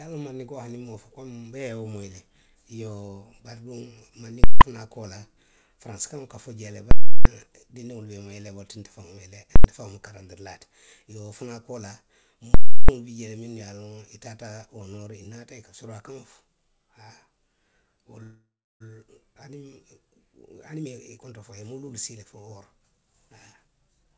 I ye a loŋ mandinko hani nmaŋ wo fo, nbee ye wo moyi le. Iyoo bari duŋ mandinkoo fanaŋ koolaa, faransi kaŋo ka fo jee le, dindiŋolu mu eleewoo ti le nte faŋo mu karandirilaa ti. Iyoo wo fanaa koolaa, moolu diŋolu bi jee le minnu ye a loŋ i taata oo noori i naata i ka suruwaa kaŋo fo, haa. Wolu, aniŋ minnu, aniŋ, hani nmaŋ i konto fo i ňe, i ye moo luulu sii le fo wooro., haa